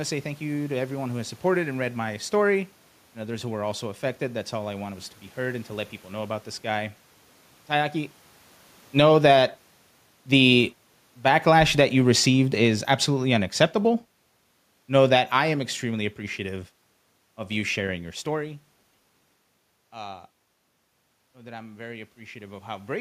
to say thank you to everyone who has supported and read my story and others who were also affected. That's all I wanted was to be heard and to let people know about this guy. Tayaki, know that the backlash that you received is absolutely unacceptable know that I am extremely appreciative of you sharing your story. Uh, know that I'm very appreciative of how brave